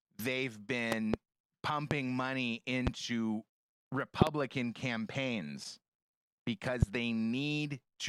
they've been pumping money into Republican campaigns because they need